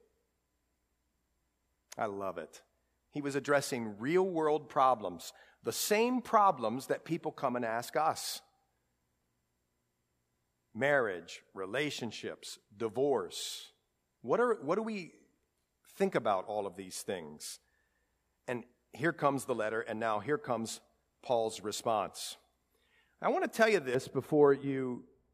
I love it. He was addressing real world problems, the same problems that people come and ask us marriage, relationships, divorce. What, are, what do we think about all of these things? And here comes the letter, and now here comes Paul's response. I want to tell you this before you